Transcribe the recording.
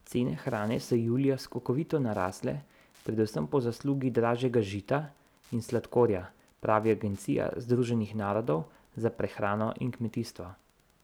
Cene hrane so julija skokovito narasle, predvsem po zaslugi dražjega žita in sladkorja, pravi agencija Združenih narodov za prehrano in kmetijstvo.